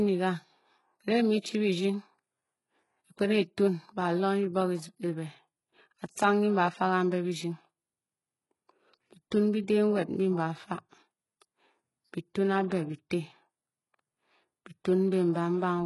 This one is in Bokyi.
anyi gang, erenghe byi muu byi chi birding byi kped eng e-tuun ba lunch box ebě, atcang nyi mbe ba fa gambe birding byi tuun bide nwed mbiy m be ba fa, byi tuun àbé byi tě, byi tuûn benbam banwed,